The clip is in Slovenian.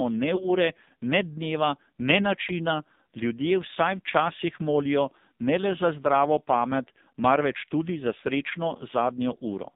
ne ure, ne dneva, ne načina, ljudje vsaj včasih molijo ne le za zdravo pamet, marveč tudi za srečno zadnjo uro.